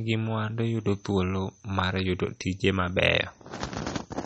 mwandu yudo thuolo mar yudo tije mabeyo.